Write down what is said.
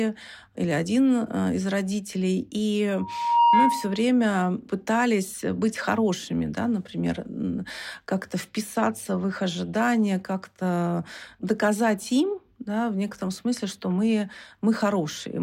или один э, из родителей. И мы все время пытались быть хорошими, да, например, как-то вписаться в их ожидания, как-то доказать им, да, в некотором смысле, что мы, мы хорошие,